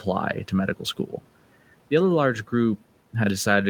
reapply to medical school. The other large group had decided to